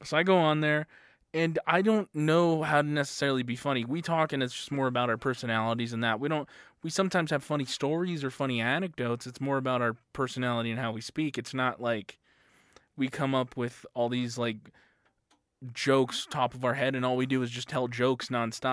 so I go on there, and I don't know how to necessarily be funny. We talk, and it's just more about our personalities and that. We don't. We sometimes have funny stories or funny anecdotes. It's more about our personality and how we speak. It's not like we come up with all these like jokes top of our head, and all we do is just tell jokes nonstop.